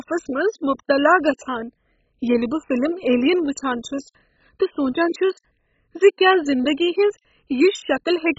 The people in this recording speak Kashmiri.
خوفس منٛز مبتلا گژھان ییٚلہ بہٕ فلم "ایلین" وٕچھان چھس تہٕ سوچان چھس ز کیا زندگی ہنز یژھ شکل ہیکیا